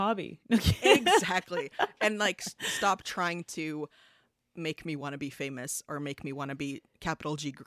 hobby. exactly. And like stop trying to make me want to be famous or make me want to be capital G